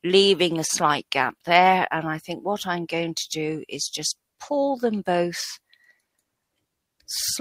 leaving a slight gap there and I think what I'm going to do is just pull them both